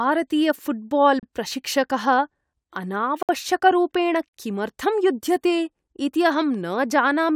भारतीयफ़ुट्बाल्प्रशिक्षकः अनावश्यकरूपेण किमर्थं युध्यते इति अहं न जानामि।